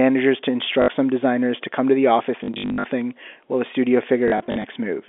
managers to instruct some designers to come to the office and do nothing while the studio figured out the next move.